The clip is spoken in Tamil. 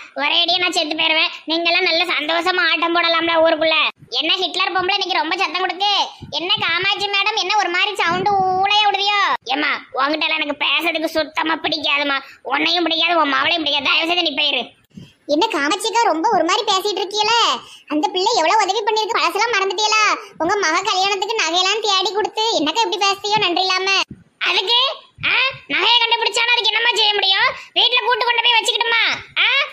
ஒரேடியே நான் செத்து போயிருவேன் நீங்க எல்லாம் நல்ல சந்தோஷமா ஆட்டம் போடலாம்ல ஊருக்குள்ள என்ன ஹிட்லர் பொம்பளை நீங்க ரொம்ப சத்தம் கொடுத்து என்ன காமாட்சி மேடம் என்ன ஒரு மாதிரி சவுண்ட் ஊழைய விடுதியோ ஏமா உங்ககிட்ட எனக்கு பேசுறதுக்கு சுத்தமா பிடிக்காதுமா உன்னையும் பிடிக்காது உன் மாவளையும் பிடிக்காது தயவு செய்து நீ போயிரு என்ன காமாட்சிக்கா ரொம்ப ஒரு மாதிரி பேசிட்டு இருக்கீல அந்த பிள்ளை எவ்வளவு உதவி பண்ணிருக்கு பழசெல்லாம் மறந்துட்டீங்களா உங்க மக கல்யாணத்துக்கு நகையெல்லாம் தேடி கொடுத்து என்னக்கா எப்படி பேசுறியோ நன்றி இல்லாம அதுக்கு நகையை கண்டுபிடிச்சானா அதுக்கு என்னமா செய்ய முடியும் வீட்டுல கூட்டு கொண்டு போய் வச்சுக்கிட்டுமா